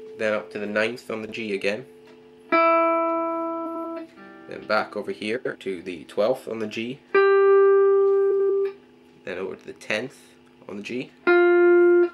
then up to the 9th on the G again, then back over here to the 12th on the G, then over to the 10th on the G,